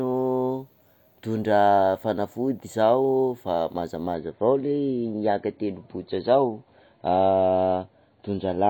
mitondra fanafody zao fa mazamaza avao ley miaka tendrombohitra zao, mitondra